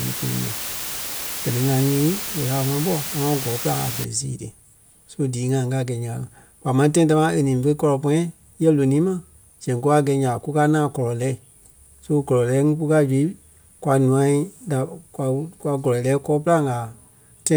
ǹyee puu mɛi. Gɛ ni ŋa nyii ɣele a ŋɔnɔ ɓɔ ŋa ŋɔnɔ gɔ́ɔ pîlaŋ a pere sii ti. So dii ŋai ŋgaa gɛ́i nyaa ka ŋí. Kpaa máŋ tãi tamaa e ni fé kɔlɔi pɔ̃yɛ yɛ lonii ma sɛŋ kukaa gɛ̂i nya ɓa kúkaa ŋaŋ kɔlɔ lɛ́. So kɔlɔi lɛɛi kúkaa zu kwa nûa da kwa ku- kwa kɔlɔi lɛɛi kɔɔ-pîlaŋ a tãi